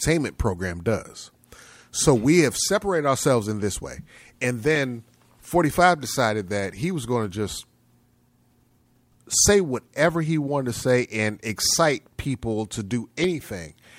entertainment program does. So we have separated ourselves in this way. And then 45 decided that he was going to just say whatever he wanted to say and excite people to do anything